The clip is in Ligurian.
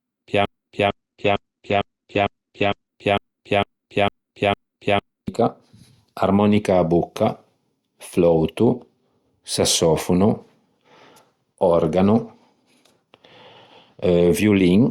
fisarmonica, armonica à bocca, flouto, sassofono, òrgano, violin,